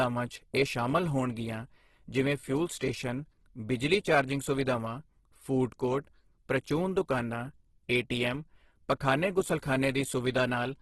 'ਚ ਇਹ ਸ਼ਾਮਿਲ ਹੋਣਗੀਆਂ ਜਿਵੇਂ ਫ਼ਿਊਏਲ ਸਟੇਸ਼ਨ, ਬਿਜਲੀ ਚਾਰਜਿੰਗ ਸੁਵਿਧਾਵਾ, ਫ਼ੂਡ ਕੋਰਟ, ਪ੍ਰਚੂਨ ਦੁਕਾਨਾਂ, ਏਟੀਐੱਮ, ਪਖਾਨੇ ਗੁਸਲਖਾਨੇ ਦੀ ਸੁਵਿਧਾ ਨਾਲ,